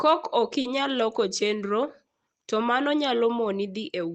Ka ok inyal loko chenro, to mano nyalo moni dhi e